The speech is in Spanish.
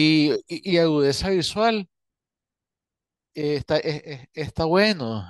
y, y- y agudeza visual, eh, está, es- es- está bueno,